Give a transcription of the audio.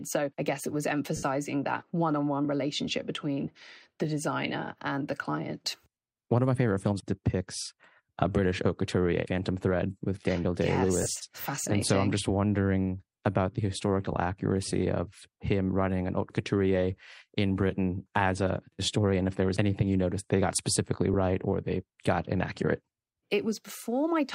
So I guess it was emphasizing that one on one relationship between the designer and the client. One of my favorite films depicts a British haute couture, Phantom Thread with Daniel Day yes, Lewis. Fascinating. And so I'm just wondering about the historical accuracy of him running an haute couturier in Britain as a historian, if there was anything you noticed they got specifically right or they got inaccurate it was before my